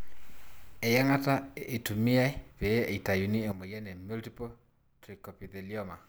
Eyangata eitumiyae pee itayuni emoyian e multiple trichoepithelioma.